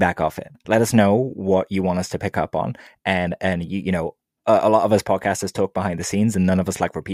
off it. Let us know what you want us to pick up on, and and you you know. A, a lot of us podcasters talk behind the scenes, and none of us like repeating